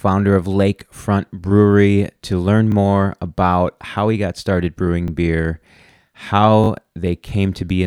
founder of Lakefront Brewery, to learn more about how he got started brewing beer, how they came to be in